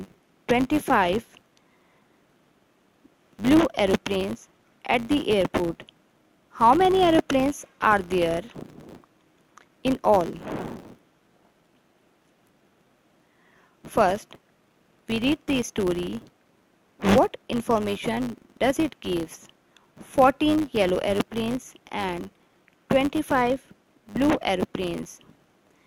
25 blue aeroplanes at the airport. How many aeroplanes are there in all? First, we read the story. What information does it gives? 14 yellow aeroplanes and 25 blue aeroplanes.